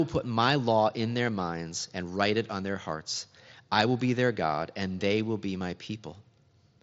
put my law in their minds and write it on their hearts. I will be their God, and they will be my people.